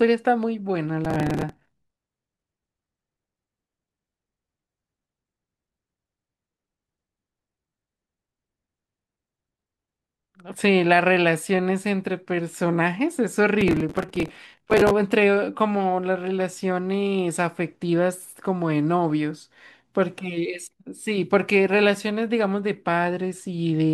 historia está muy buena, la verdad. Sí, las relaciones entre personajes es horrible, porque, pero entre como las relaciones afectivas como de novios, porque es- sí, porque relaciones, digamos, de padres y de